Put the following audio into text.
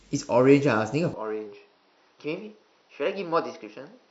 it's orange ah I was thinking of orange okay maybe should I give more description